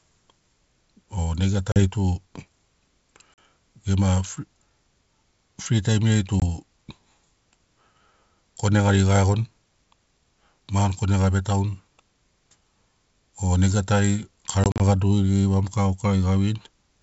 o nega tari tu gema fr- fri taimiriai tu kone gari ga iagoni magani kone ga vetauni o nega tari karoma ga dururini geri vamoka gaukara ga veini